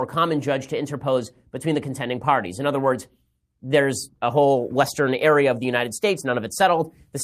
common judge to interpose between the contending parties. In other words, there's a whole western area of the United States, none of it's settled. The